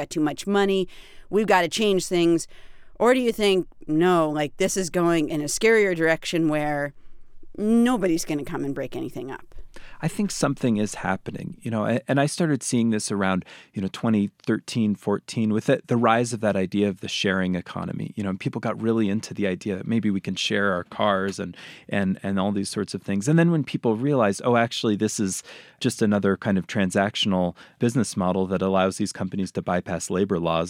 got too much money. We've got to change things. Or do you think, no, like, this is going in a scarier direction where nobody's going to come and break anything up? I think something is happening, you know, and I started seeing this around, you know, 2013, 14 with the, the rise of that idea of the sharing economy, you know, and people got really into the idea that maybe we can share our cars and, and, and all these sorts of things. And then when people realized, oh, actually, this is just another kind of transactional business model that allows these companies to bypass labor laws